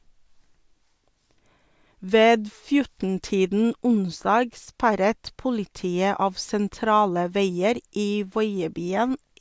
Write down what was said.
Ved 14-tiden onsdag sperret politiet av sentrale veier i Voiebyen